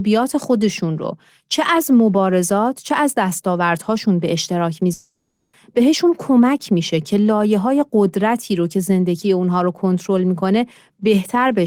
خودشون رو چه از مبارزات چه از دستاوردهاشون به اشتراک بهشون کمک میشه که لایه های قدرتی رو که زندگی اونها رو کنترل میکنه بهتر